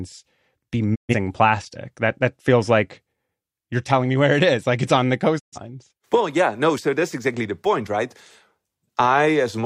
be missing plastic? That that feels like you're telling me where it is, like it's on the coastlines. Well, yeah, no, so that's exactly the point, right? I, as a